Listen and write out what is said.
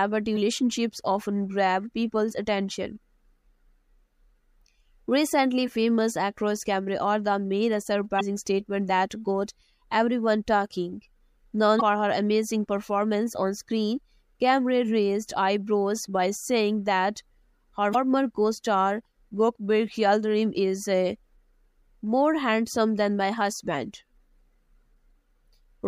celebrity relationships often grab people's attention. Recently, famous actress Cemre Arda made a surprising statement that got everyone talking. Known for her amazing performance on screen, Cemre raised eyebrows by saying that her former co-star Gökberk Yıldırım is more handsome than my husband